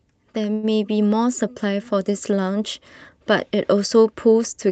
there may be more supply for this launch but IT also pools